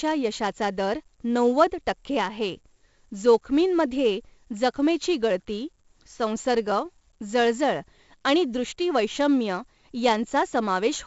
यशाचा दर नव्वद टक्के आहे, जोखमींमध्ये जखमेची गळती, संसर्ग, जळजळ आणि दृष्टिवैषम्य यांचा समावेश